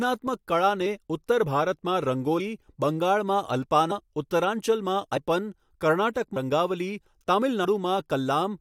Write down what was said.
કળાને ઉત્તર ભારતમાં રંગોલી, બંગાળમાં અલ્પાના, ઉતરાંચલમાં ઐપન, કર્ણાટકમાં રંગાવલી, તમિલનાડુમાં કલ્લામ